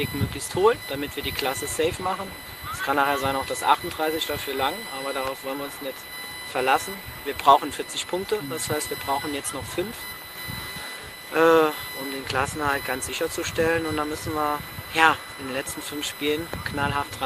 möglichst holen, damit wir die Klasse safe machen. Es kann nachher sein, auch das 38 dafür lang, aber darauf wollen wir uns nicht verlassen. Wir brauchen 40 Punkte, das heißt, wir brauchen jetzt noch 5, äh, um den Klassenerhalt ganz sicherzustellen. Und da müssen wir ja, in den letzten fünf Spielen knallhart dran